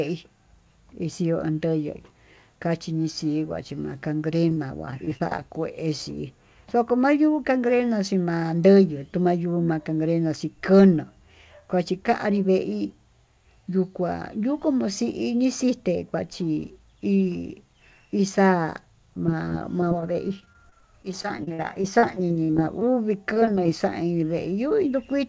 veí ixiuu andoyo'o kaxhi nichí kuachí ma'á cangrena va'í xa'á kuexhí ndoko mayuu cangrena ximan nduyuu, yakumanduyu cangrena kono kochikanrí vee hí yuu kuá yuu como xhiñii xhíte vachí hi ixa'a ma'a ma'a veí ixañinrá ixa'a ñiñi va'a uu mikomix tain iin yuukuite